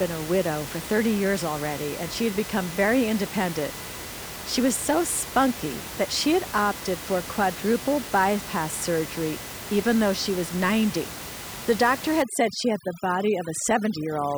been a widow for 30 years already, and she had become very independent. She was so spunky that she had opted for quadruple bypass surgery, even though she was 90. The doctor had said she had the body of a 70 year old,